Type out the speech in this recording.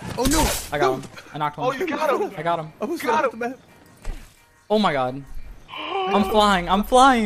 Oh, no! I got no. him. I knocked him. Oh, you got him! I got him. I was got him. Oh, my God. I'm flying, I'm flying!